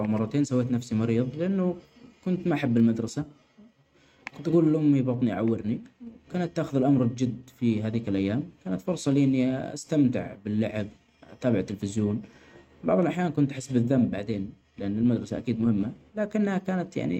أو مرتين سويت نفسي مريض لأنه كنت ما أحب المدرسة ، كنت أجول لأمي بطني عورني وكانت تاخذ الأمر بجد في هديك الأيام ،كانت فرصة لي إني أستمتع باللعب أتابع التليفزيون ،بعض الأحيان كنت أحس بالذنب بعدين ، لأن المدرسة أكيد مهمة لكن كانت يعني